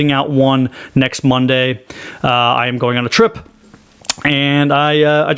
out one next Monday. Uh, I am going on a trip, and I uh, I